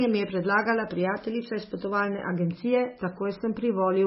mi je predlagala prijateljica iz potovalne agencije, takoj sem privolil.